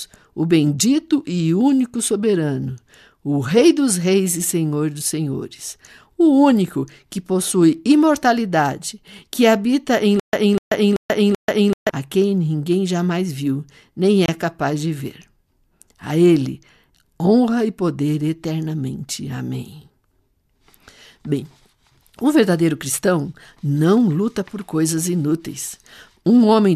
o bendito e único soberano, o Rei dos Reis e Senhor dos Senhores, o único que possui imortalidade, que habita em a quem ninguém jamais viu, nem é capaz de ver. A Ele, honra e poder eternamente. Amém. Bem, um verdadeiro cristão não luta por coisas inúteis. Um homem